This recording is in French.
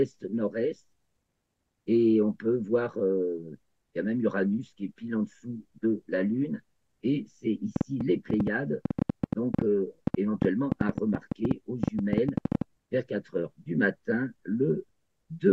l'est-nord-est. Et on peut voir, euh, il y a même Uranus qui est pile en dessous de la Lune. Et c'est ici les Pléiades. Donc, euh, éventuellement à remarquer aux jumelles vers 4 h du matin le 2